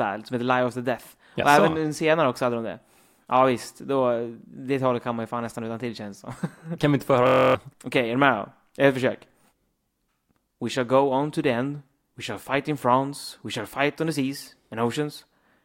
som heter Live of the Death. Jaså. Och även senare också hade de det. Ja visst, då, det talet kan man ju fan nästan utan till känns som. kan vi inte få höra Okej, okay, är du med då? Jag försöker. We shall go on to the end. We shall fight in France. We shall fight on the seas and oceans.